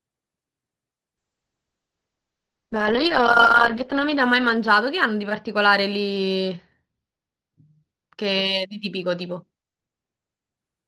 Bello, io al vietnamita mai mangiato, che hanno di particolare lì, che di tipico tipo?